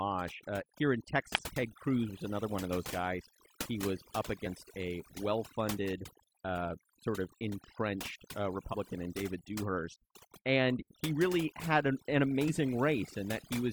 Amash. Uh, here in Texas, Ted Cruz was another one of those guys. He was up against a well funded, uh, sort of entrenched uh, Republican in David Dewhurst. And he really had an, an amazing race in that he was